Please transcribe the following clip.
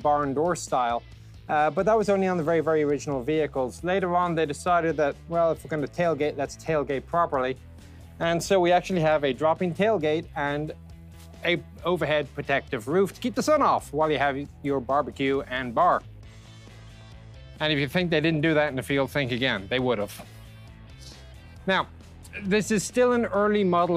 barn door style, uh, but that was only on the very, very original vehicles. Later on, they decided that, well, if we're going to tailgate, let's tailgate properly. And so we actually have a dropping tailgate and a overhead protective roof to keep the sun off while you have your barbecue and bar. And if you think they didn't do that in the field, think again, they would have. Now, this is still an early model